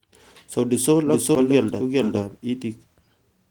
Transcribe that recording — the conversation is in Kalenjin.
SAUTI SOL AK KOKIALDA TUTK AB ITIK.